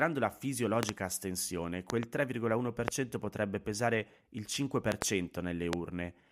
la fisiologica astensione, quel 3,1% potrebbe pesare il 5% nelle urne